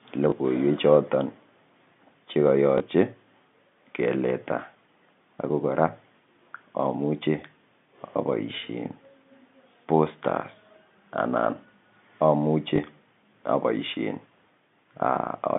lokoiwek choton chekoyochei keleta ako kora amuche aboishen postas anan amuche aboishen